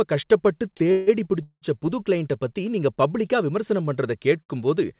கஷ்டப்பட்டு தேடிப்பிடிச்ச புது கிளையண்ட்ட பத்தி நீங்க பப்ளிக்கா விமர்சனம் பண்றத கேட்கும்போது